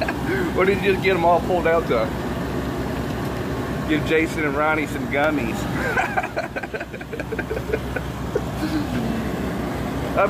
or did you just get them all pulled out to give Jason and Ronnie some gummies? I